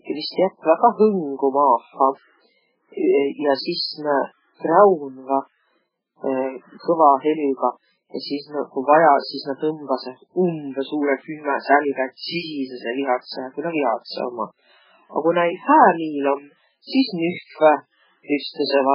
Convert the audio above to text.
vist jätväq kah hõngu maaha. ja sis nääq kr'aunvaq kõva helügaq. Ja sis nä ku vaja sis nä tõmbasõq umbõ suurõ kühmä sälgä ja tsisisõsõq vihatsõhe ku nä vihadsõq ommaq. A ku näil hää miil om, sis nühkväq ütstõsõ